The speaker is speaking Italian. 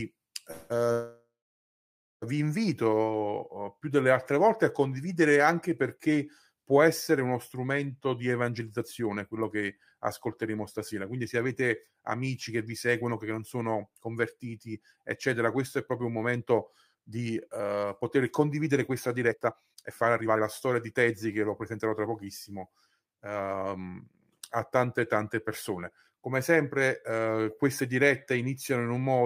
eh, vi invito eh, più delle altre volte a condividere anche perché può essere uno strumento di evangelizzazione quello che ascolteremo stasera. Quindi se avete amici che vi seguono, che non sono convertiti, eccetera, questo è proprio un momento di eh, poter condividere questa diretta e far arrivare la storia di Tezzi, che lo presenterò tra pochissimo, ehm, a tante tante persone. Come sempre eh, queste dirette iniziano in un